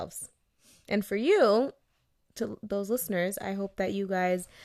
And for you, to those listeners, I hope that you guys